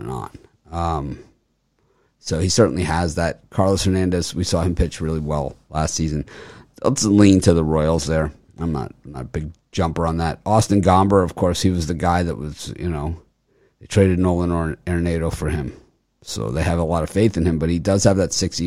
and on. Um, so he certainly has that. Carlos Hernandez, we saw him pitch really well last season. Let's lean to the Royals there. I'm not, I'm not a big jumper on that. Austin Gomber, of course, he was the guy that was, you know, they traded Nolan Arenado for him. So they have a lot of faith in him, but he does have that six